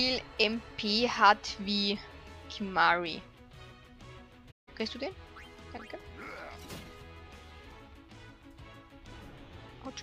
MP hat wie Kimari. Kriegst du den? Danke.